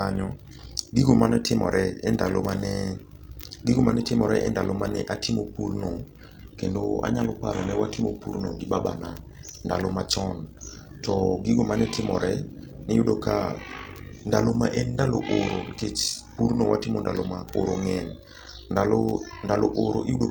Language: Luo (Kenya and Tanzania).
kanyo, gigo mane timore e ndalo mane, gigo mane timore e ndalo mane atimo purno, kendo anyalo paro ne watimo purno gi babana. Ndalo machon. To gigo mane timore niyudo ka ndalo ma en ndalo oro, nikech pur no watimo ndalo ma oro ng'eny. Ndalo ndalo oro iyudo